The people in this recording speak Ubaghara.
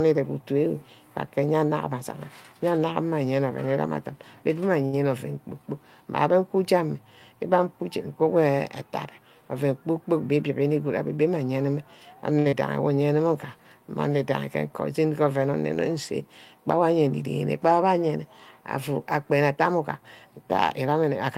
îre ke ítu ewe ikpake ayana awo ashina. ayanor mme ayene oven irom adorn. aba be mma ayen oven kpor-kpork. mme nge kuche dene mme oven wor ebine good abe babe mma ayene anor idanghi wor ayene ngam. anem oven ke oven onor Nse gba wa ayenine írenene. gba wa afu akpeni atte awor mu-gam înte hmm îromine